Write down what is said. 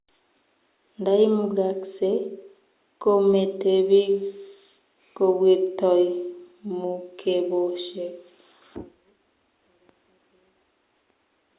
Ndaimugaksee kometo biik kowirtoi mukeboshek ago tagatagek alak eng oret yaiwendi